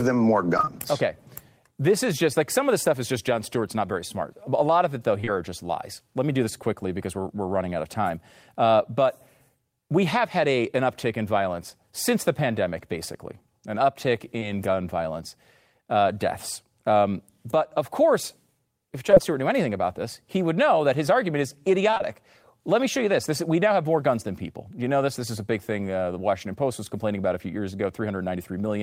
them more guns. Okay. This is just like some of the stuff is just Jon Stewart's not very smart. A lot of it, though, here are just lies. Let me do this quickly because we're, we're running out of time. Uh, but we have had a, an uptick in violence since the pandemic, basically, an uptick in gun violence, uh, deaths. Um, but of course, if Jon Stewart knew anything about this, he would know that his argument is idiotic. Let me show you this. this. We now have more guns than people. You know this. This is a big thing. Uh, the Washington Post was complaining about a few years ago. 393 million